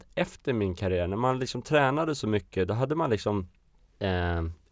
efter min karriär. När man liksom tränade så mycket, då hade man liksom eh,